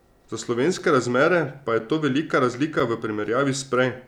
Za slovenske razmere pa je to velika razlika v primerjavi s prej.